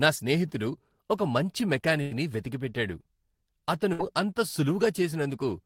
నా స్నేహితుడు ఒక మంచి మెకానిక్ ని వెతికి పెట్టాడు, అతను అంత సులువుగా చేసినందుకు